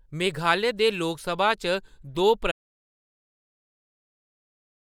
मेघालय दे लोकसभा च दो